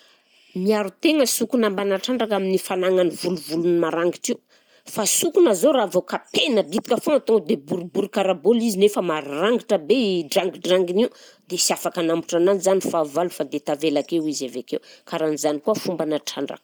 Miaro tegna sokina mbana trandraka amin'ny fanagnany volovolo maragnitra io, fa sokina zao raha vao kapaina bitika foagna tonga dia boribory karaha baolina izy nefa marangitra be i drangidranginy io dia sy afaka hanambotra ananjy zany fahavalo fa dia tavela akeo izy avy akeo, karaha an'izany koa fombana trandraka